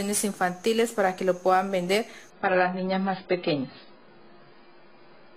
infantiles para que lo puedan vender para las niñas más pequeñas.